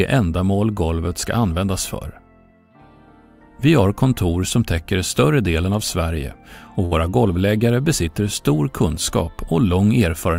ändamål golvet ska användas för. Vi har kontor som täcker större delen av Sverige och våra golvläggare besitter stor kunskap och lång